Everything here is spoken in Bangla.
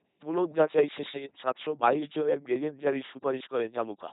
পুনঃযাচাই শেষে সাতশো বাইশ জনের গেজেট জারির সুপারিশ করে জামুকা